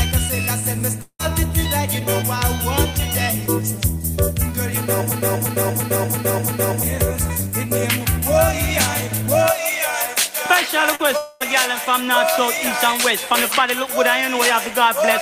request the from north, south, east and west From the body look good, I know you have to God bless